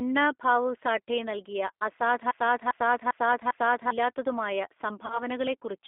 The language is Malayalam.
അണ്ണ ഭാവു സാഠെ നൽകിയ അസാധാരണവും സമാനതകളില്ലാത്തതുമായ സംഭാവനകളെക്കുറിച്ചും